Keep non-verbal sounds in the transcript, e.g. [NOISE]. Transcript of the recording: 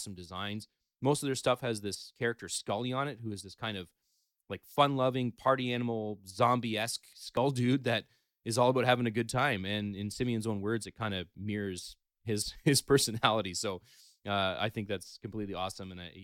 designs. Most of their stuff has this character Scully on it, who is this kind of like fun loving, party animal, zombie esque skull dude that is all about having a good time. And in Simeon's own words, it kind of mirrors his [LAUGHS] his personality. So uh, I think that's completely awesome. And I,